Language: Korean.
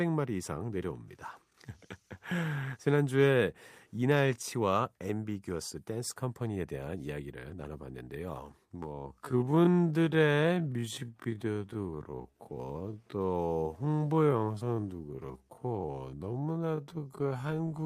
300마리 이상 내려옵니다. 지난주에 이날치와 엠비규어스 댄스 컴퍼니에 대한 이야기를 나눠봤는데요. 뭐 그분들의 뮤직비디오도 그렇고 또 홍보 영상도 그렇고 너무나도 그 한국의